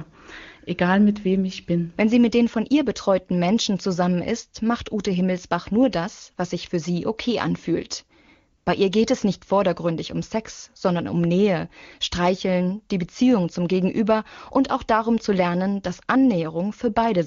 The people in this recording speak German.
egal mit wem ich bin. Wenn sie mit den von ihr betreuten Menschen zusammen ist, macht Ute Himmelsbach nur das, was sich für sie okay anfühlt. Bei ihr geht es nicht vordergründig um Sex, sondern um Nähe, Streicheln, die Beziehung zum Gegenüber und auch darum zu lernen, dass Annäherung für beide